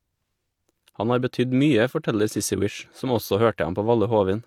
Han har betydd mye, forteller Sissy Wish, som også hørte ham på Valle Hovin.